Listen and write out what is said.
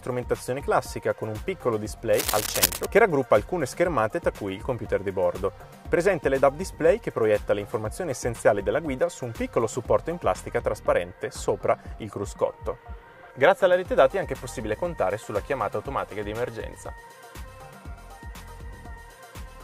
strumentazione classica con un piccolo display al centro che raggruppa alcune schermate tra cui il computer di bordo. Presente l'EDAP display che proietta le informazioni essenziali della guida su un piccolo supporto in plastica trasparente sopra il cruscotto. Grazie alla rete dati è anche possibile contare sulla chiamata automatica di emergenza.